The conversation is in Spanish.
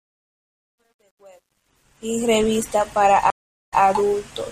distintos sitios web y revistas para adultos.